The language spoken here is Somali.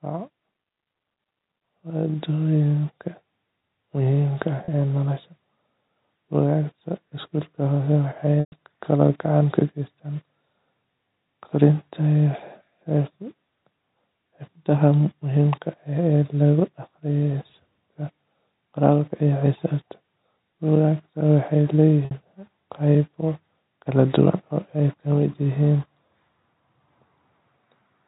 mawduucyada muhiimka ah ee noloshooda. Buugaagta iskuulka hoose waxay kaloo gacan ka geystaan koritaanka xirfadaha muhiimka ah sida akhriska, qoraalka, iyo xisaabta. Buugaagtaasi waxay leedahay qaybo kala duwan oo ay ka mid yihiin